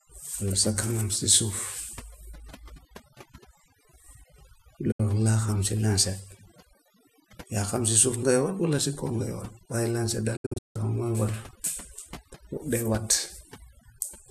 walla sa kanam si suuf. Loolu laa xam si lañset, yaa xam si suuf ngay wat, walla si kaw ngay wat, waaye lañset daal li ma si xam mooy watu. Wo- day wat,